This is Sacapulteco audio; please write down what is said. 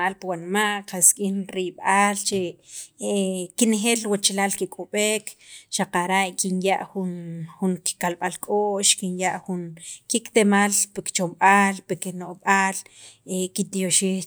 pi wanma' qas niriyb'al che kenejeel li wachalaal kek'ob'ek xaqara' kinya' jun jun kikalb'al k'o'x kinya' jun ki'kitemaal pi kichomb'al, pi kino'jb'aal kintyoxij